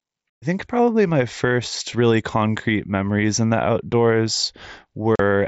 I think probably my first really concrete memories in the outdoors were